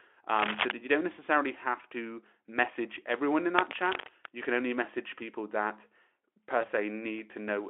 Um, so that you don't necessarily have to message everyone in that chat. You can only message people that per se need to know